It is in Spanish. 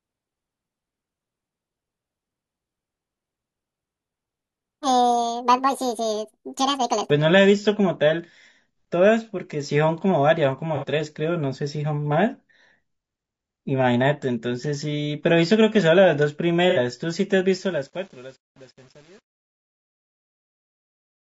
Eh, Bad Boy, sí, sí, chévere esas películas. Pues no la he visto como tal todas, porque sí son como varias, son como tres, creo, no sé si son más. Imagínate, entonces sí, pero he visto creo que son las dos primeras. ¿Tú sí te has visto las cuatro, las, las que han salido?